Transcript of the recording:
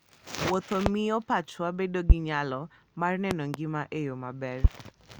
Wuotho miyo pachwa bedo gi nyalo mar neno ngima e yo maber.